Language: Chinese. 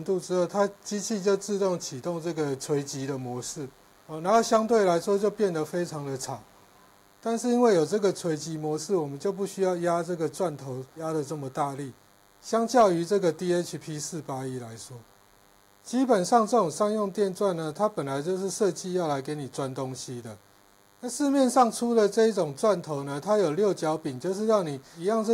度之后，它机器就自动启动这个垂直的模式，啊，然后相对来说就变得非常的吵。但是因为有这个垂直模式，我们就不需要压这个钻头压的这么大力。相较于这个 DHP 四八一来说，基本上这种商用电钻呢，它本来就是设计要来给你钻东西的。那市面上出的这一种钻头呢，它有六角柄，就是让你一样这